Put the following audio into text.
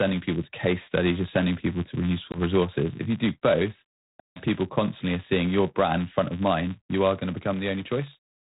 sending people to case studies, you're sending people to useful resources. If you do both, people constantly are seeing your brand front of mind, you are going to become the only choice.